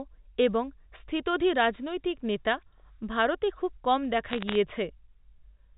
এবং স্থিতধী রাজনৈতিক নেতা ভারতে খুব কম দেখা গিয়েছে